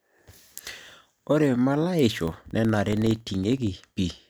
Ore mulayaisho nenare neitingieki pii